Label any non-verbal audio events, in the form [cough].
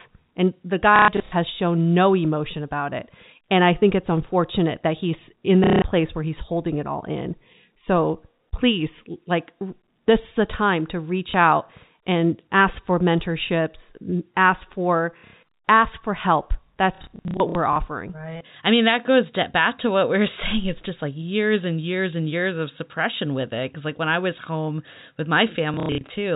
and the guy just has shown no emotion about it. And I think it's unfortunate that he's in place where he's holding it all in. So please, like, this is a time to reach out and ask for mentorships, ask for ask for help that's what we're offering. Right. I mean, that goes back to what we were [laughs] saying. It's just like years and years and years of suppression with it. Cause like when I was home with my family too,